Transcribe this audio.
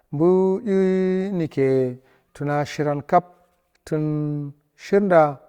buu dyinuke tuna shiran kap tun shirda